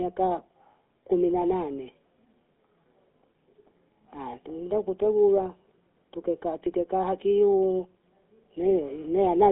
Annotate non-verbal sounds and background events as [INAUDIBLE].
miaka [HESITATION] kumi na nane, aya tumenda kutegulwa tukoka tikeka hakium, mie [HESITATION]